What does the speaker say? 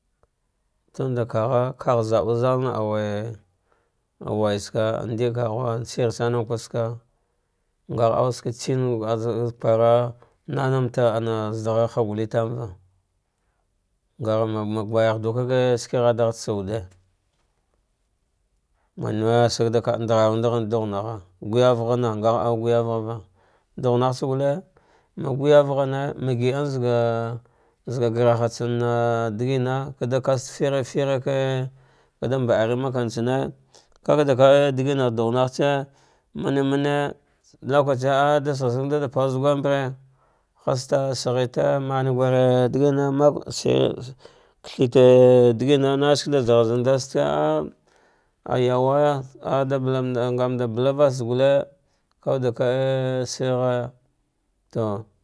tund kagha, kagha za zau'u zana auwai tsaka, ah na ahkughe shir sani a que saka, ngah auzagh an azukura nana mata ana hatarghava magayahduka kashik hada hada tsa wude, manewe saka da ngarung ahn dughanagha gujavahna, ngahauva ngahau gayahva duhgnatsa gule magujavane, magai en zagu egara tsana digina kada atsetse ferfe kada mbari makartsane, kakaɗigang dughnaghtse, manemane lokaci ah dazsagh sag manda da palzu gumbere, haste seghete mavgure digina ts kalthate da zaduug zanda aste a yawaiya, ngamanda palva aste gule ka wude ka a shirighaga to